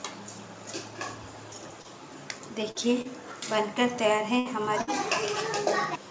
देखिए बनकर तैयार है हमारी